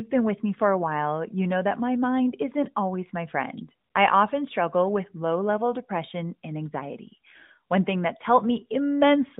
been with me for a while, you know that my mind isn't always my friend. I often struggle with low level depression and anxiety. One thing that's helped me immensely